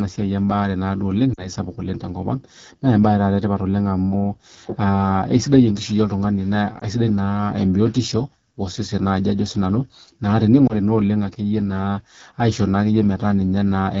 embae embaare esapuk tenkop aang na embae etipat oleng amu esidai enkishui oltungani na esidai tenishori metaa ninye